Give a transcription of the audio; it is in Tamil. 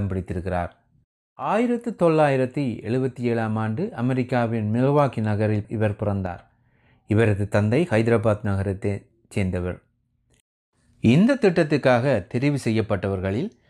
பிடித்திருக்கிறார் ஆயிரத்து தொள்ளாயிரத்தி எழுபத்தி ஏழாம் ஆண்டு அமெரிக்காவின் மில்வாக்கி நகரில் இவர் பிறந்தார் இவரது தந்தை ஹைதராபாத் நகரத்தை சேர்ந்தவர் இந்த திட்டத்துக்காக தெரிவு செய்யப்பட்டவர்களில்